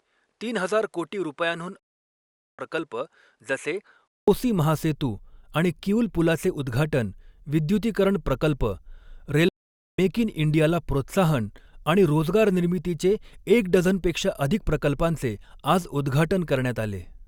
तीन हजार कोटी रुपयांहून प्रकल्प जसे कोसी महासेतू आणि किऊल पुलाचे उद्घाटन, विद्युतीकरण प्रकल्प, रेल्वेत मेक इन इंडियाला प्रोत्साहन आणि रोजगारनिर्मितीचे एक डझनपेक्षा अधिक प्रकल्पांचे आज उद्घाटन करण्यात आले.